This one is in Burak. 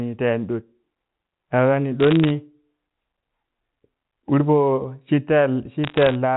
ɗoniten ɗo a ka ni ɗonni uri ɓo shid ten shid teen la